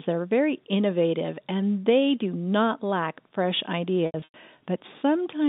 They're very innovative and they do not lack fresh ideas, but sometimes